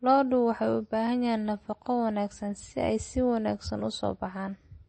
Lo'du waxay u baahan yihiin nafaqo wanaagsan si ay si wanaagsan u soo baxaan.